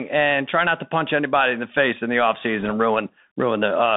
and try not to punch anybody in the face in the offseason and ruin, ruin the uh,